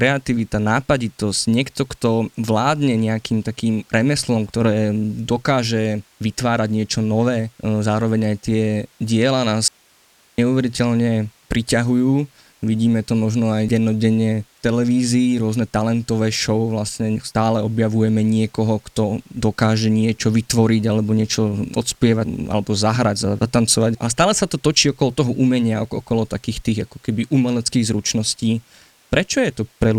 kreativita, nápaditosť, niekto, kto vládne nejakým takým remeslom, ktoré dokáže vytvárať niečo nové, e, zároveň aj tie diela nás neuveriteľne priťahujú. Vidíme to možno aj dennodenne v televízii, rôzne talentové show, vlastne stále objavujeme niekoho, kto dokáže niečo vytvoriť alebo niečo odspievať alebo zahrať, zatancovať. A stále sa to točí okolo toho umenia, okolo takých tých ako keby umeleckých zručností. Prečo je to pre